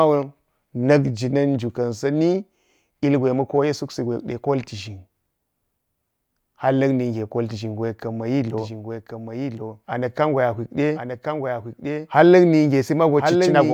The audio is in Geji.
simau nak jinan jukan sani, ilgwe ma kye suksigo yekde kilti shin, har niknange a nak kan gwe a huikde har nakninge simago cit cinago